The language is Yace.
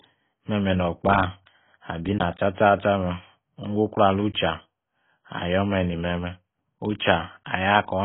me’ me' nor ekpa, abi na cha cha cha me'. ingi ukruo alucha ayoor me' ni me me'. Ucha ayakor